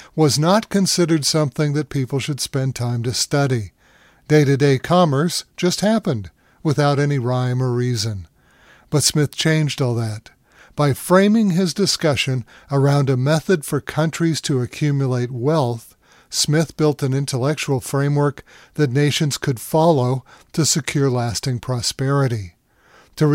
was not considered something that people should spend time to study. Day to day commerce just happened without any rhyme or reason. But Smith changed all that by framing his discussion around a method for countries to accumulate wealth, Smith built an intellectual framework that nations could follow to secure lasting prosperity. To